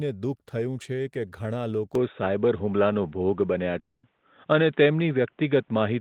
દુઃખ થયું છે કે ઘણા લોકો સાયબર હુમલાનો ભોગ બન્યા અને તેમની વ્યક્તિગત માહિતી